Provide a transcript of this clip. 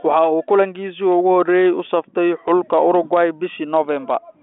Waxa uu kulankiisii ​​ugu horeeyay u saftay xulka Uruguay bishii November.